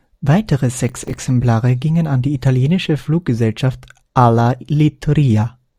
Weitere sechs Exemplare gingen an die italienische Fluggesellschaft Ala Littoria.